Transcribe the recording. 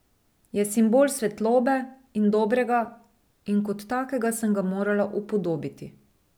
Je simbol svetlobe in dobrega in kot takega sem ga morala upodobiti.